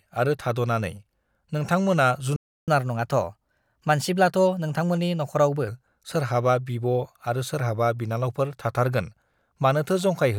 आरो थादनानै नोंथां मोना जुनार नङाथ मानसिब्लाथ नोंथांमोननि नखरावबो सोरहाबा बिब आरो सोरहाबा बिनानावफोर थाथारगोन मानोथो जंखाय